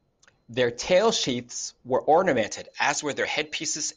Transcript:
Their tail sheaths were ornamented, as were their headpieces